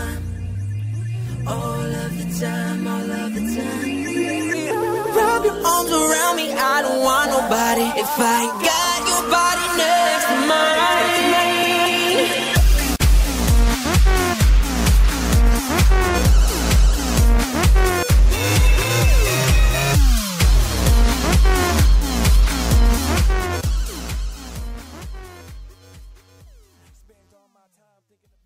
time. All of the time, all of the time. Wrap your arms around me, I don't want nobody if I got. all my time thinking